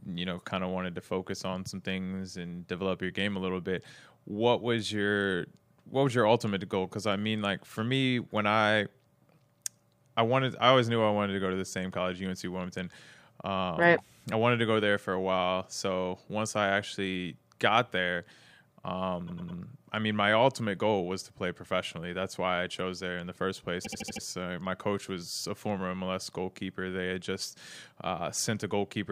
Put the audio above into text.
you know, kind of wanted to focus on some things and develop your game a little bit. What was your what was your ultimate goal? Because I mean, like for me, when I I wanted, I always knew I wanted to go to the same college, UNC Wilmington. Um, right. I wanted to go there for a while. So once I actually got there, um, I mean, my ultimate goal was to play professionally. That's why I chose there in the first place. Uh, my coach was a former MLS goalkeeper. They had just uh, sent a goalkeeper